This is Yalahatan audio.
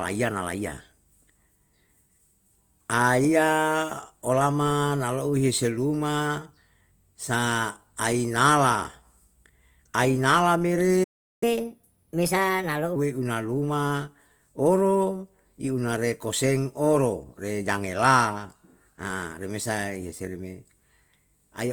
nalaiya, aiya olama na lau hse luma sa ainala, ainala mere mesa na louwe una luma oro iunare koseng oro, re jangela remesae yese le me. Aiye